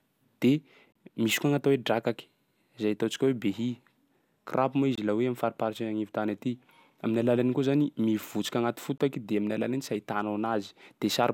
De misy koa gny atao hoe drakaky zay ataontsika hoe behia, crabe moa izy laha hoe am'fariparitry agn'anivon-tany aty, amin'ny alalan'igny koa zany i mivotsika agnaty fotaka i de amin'ny alalan'igny tsy ahitanao anazy. De